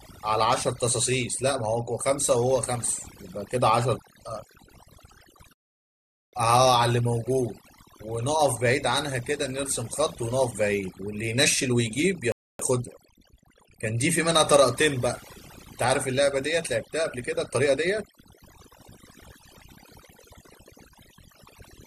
على عشر تصاصيص لا ما هو هو خمسة وهو خمس يبقى كده عشر اه آه، على اللي موجود ونقف بعيد عنها كده نرسم خط ونقف بعيد واللي ينشل ويجيب ياخدها كان دي في منها طريقتين بقى انت عارف اللعبه ديت لعبتها قبل كده الطريقه ديت